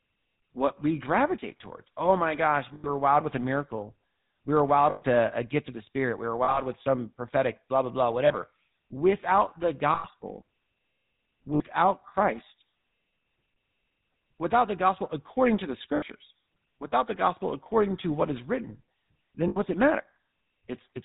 what we gravitate towards. Oh my gosh, were wild with a miracle. We were wild a, a gift of the Spirit. We were wild with some prophetic, blah, blah, blah, whatever. Without the gospel, without Christ, without the gospel according to the scriptures, without the gospel according to what is written, then what's it matter? It's, it's